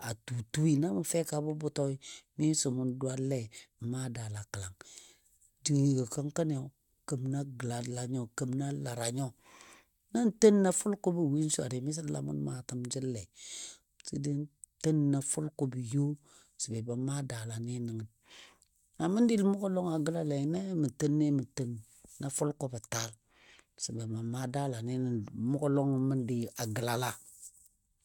a tutui na mou fɛkabɔ bʊtɔi miso mou dwalle n maa daala kəlang, jingɨgɔ kəngkəni kemənɔ a gəlala ladaa nyo, nan ten na fʊlkʊbə win swari miso lamʊn maatəm jəle. Sai dai ten na fʊlkubə yo sən be ba maa daalani nəngən. Məndi lɔngɔ a gəlali na ya mə tenle mə ten na fʊlkʊbə taal sə ba ben maa daala a məndi mʊgo lɔngɔ məndi a gəlala.